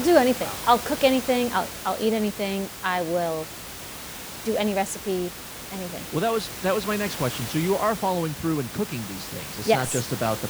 do anything. Wow. I'll cook anything. I'll I'll eat anything. I will do any recipe anything. Well, that was that was my next question. So you are following through and cooking these things. It's yes. not just about the